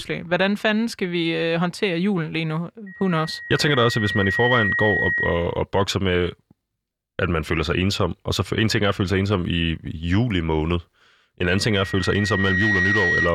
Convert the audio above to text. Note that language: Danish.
pludselig. Hvordan fanden skal vi øh, håndtere julen lige nu? Who knows? Jeg tænker da også, at hvis man i forvejen går og, og, og bokser med at man føler sig ensom. Og så en ting er at føle sig ensom i juli måned. En anden ting er at føle sig ensom mellem jul og nytår, eller